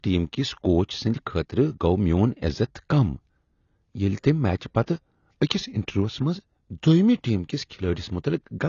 team کِس coach سٕندۍ خٲطرٕ گوو میون عزت کم ییٚلہ تٔمۍ میچہٕ پتہٕ أکس انٹرویوس منٛز دویمہ ٹیم کس کھلٲڑس متعلق